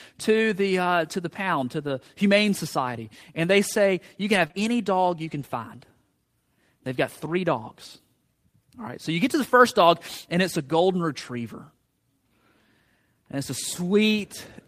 to the uh, to the pound to the humane society, and they say you can have any dog you can find. They've got three dogs. All right, so you get to the first dog, and it's a golden retriever, and it's a sweet